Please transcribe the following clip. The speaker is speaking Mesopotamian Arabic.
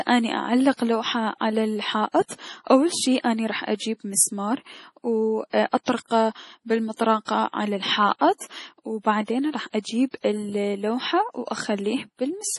اني اعلق لوحة على الحائط اول شي راح اجيب مسمار و راح اطرقه بلمطرفة على الحائط و بعدين راح اجيب ال اللوجة و اخليه بلمسمار.